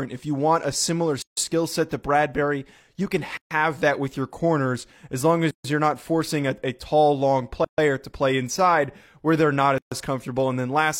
If you want a similar skill set to Bradberry, you can have that with your corners as long as you're not forcing a, a, tall, long player to play inside where they're not as comfortable. And then lastly,